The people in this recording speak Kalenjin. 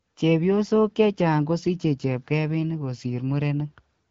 Chepyosok chechang kosiche chepkebenik kosir murenik